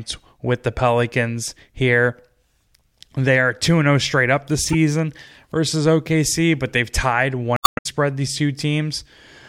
with the Pelicans here. They are 2 0 straight up this season versus OKC, but they've tied 1 spread, these two teams.